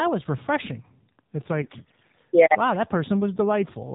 that was refreshing. It's like, yeah. wow, that person was delightful.